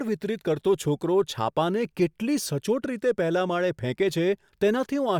વિતરિત કરતો છોકરો છાપાંને કેટલી સચોટ રીતે પહેલા માળે ફેંકે છે તેનાથી હું